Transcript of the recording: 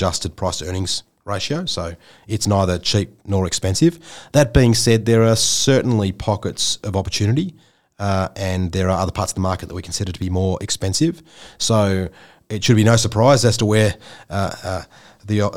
adjusted price earnings ratio. So it's neither cheap nor expensive. That being said, there are certainly pockets of opportunity. Uh, and there are other parts of the market that we consider to be more expensive. So it should be no surprise as to where uh, uh, the, uh,